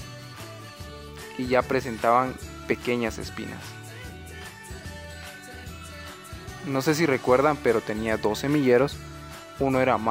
y ya presentaban pequeñas espinas. No sé si recuerdan, pero tenía dos semilleros uno era